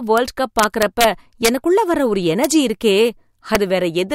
world Cup பார்க்கறப்ப எனக்குள்ள வர்ற ஒரு எனர்ஜி இருக்கே, அது வேற